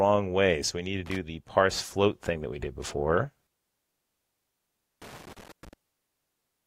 wrong way. So we need to do the parse float thing that we did before.